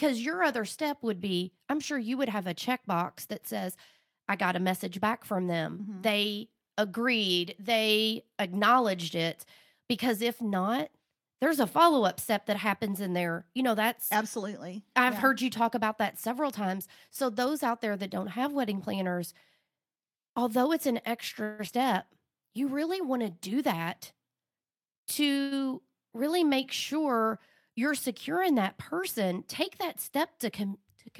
because your other step would be I'm sure you would have a checkbox that says, I got a message back from them. Mm-hmm. They agreed, they acknowledged it. Because if not, there's a follow up step that happens in there. You know, that's absolutely. I've yeah. heard you talk about that several times. So, those out there that don't have wedding planners, although it's an extra step, you really want to do that to really make sure you're securing that person. Take that step to, com- to